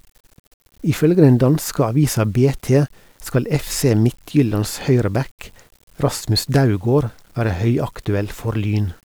Ifølge den danske avisa BT skal FC Midtjyllands høyreback, Rasmus Daugaard, være høyaktuell for Lyn.